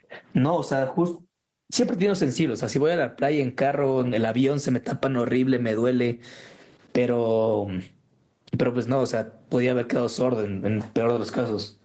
No, o sea, justo, siempre he tenido sensible, o sea, si voy a la playa en carro, en el avión, se me tapan horrible, me duele, pero... Pero pues no, o sea, podía haber quedado sordo en, en peor de los casos.